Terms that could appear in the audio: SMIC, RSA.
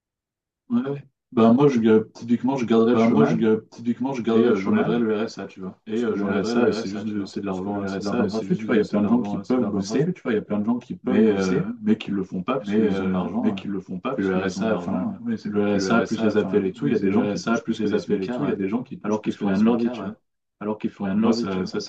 Ouais, ouais. Ben moi, je, ga- typiquement, je garderais le chômage et euh, j'enlèverais le RSA, tu vois. Parce que le RSA, c'est juste de, c'est de l'argent, euh, c'est de l'argent gratuit, tu vois. Il y a plein de gens qui peuvent bosser, mais, euh, mais qui ne le font pas parce qu'ils ont de l'argent. euh. Puis le RSA, enfin, oui, c'est le RSA, plus les appels et tout, il y a des gens qui touchent plus que des smicards euh, alors qu'ils font rien de leur vie, tu vois.